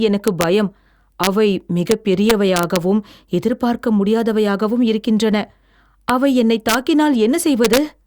எனக்குப் பயம், அவை மிகப் பெரியவையாகவும், எதிர்பார்க்க முடியாதவையாகவும் இருக்கின்றன. அவை என்னைத் தாக்கினால் என்ன செய்வது?